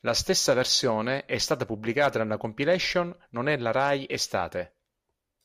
La stessa versione è stata pubblicata nella compilation "Non è la Rai estate".